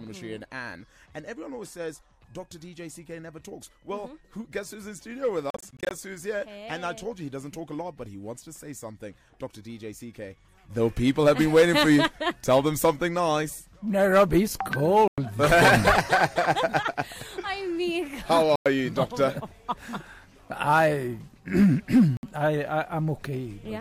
mm mm-hmm. and Anne, and everyone always says, Dr. DJ CK never talks. Well, mm-hmm. who, guess who's in studio with us? Guess who's here? Hey. And I told you he doesn't talk a lot, but he wants to say something. Dr. DJ CK, though people have been waiting for you, tell them something nice. Nairobi's cold. I mean, how are you, Doctor? I, I, I, am okay. But,